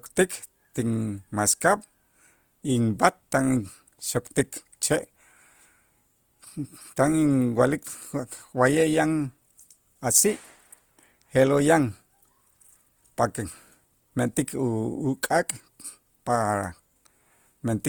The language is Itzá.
inxokt'ik tinmaskab' inb'aat tan xokt'ik che', tan inwa'lik wa- wa'ye' yan asi', je'lo' yan pa que mentik u- uk'aak' para mentik